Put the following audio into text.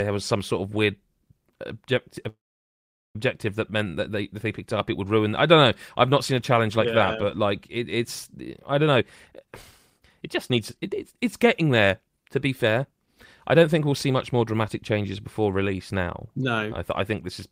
had some sort of weird object- objective that meant that they if they picked up it would ruin. I don't know. I've not seen a challenge like yeah. that, but like it, it's I don't know. It just needs it, it. It's getting there. To be fair, I don't think we'll see much more dramatic changes before release. Now, no, I, th- I think this is